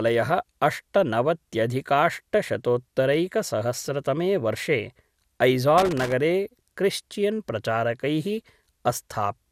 प्राथमिकविद्यालयःअष्टनवत्यधिकाष्टशतोत्तरैकसहस्रतमे वर्षे ऐज़ाल् नगरे क्रिश्चियन्प्रचारकैः अस्थाप्यत।